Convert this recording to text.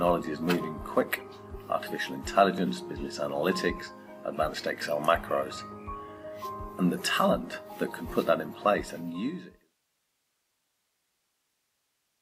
technology is moving quick artificial intelligence, business analytics, advanced Excel macros. And the talent that can put that in place and use it is also moving really quickly.